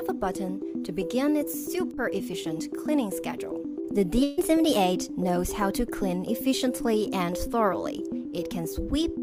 of a button to begin its super efficient cleaning schedule. The DN78 knows how to clean efficiently and thoroughly. It can sweep,